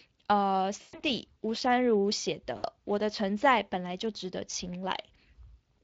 呃，三弟吴山如写的《我的存在本来就值得青睐》。